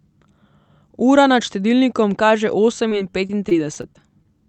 Ura nad štedilnikom kaže osem in petintrideset.